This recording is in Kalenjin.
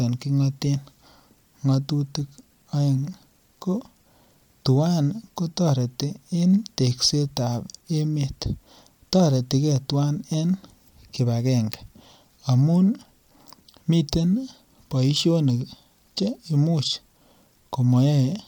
kingaten ngatutik oeng ko tuan ko toreti en teeksetab emet toretigeib tuan en kibagenge amun miten boisionik Che Imuch kimokeyoe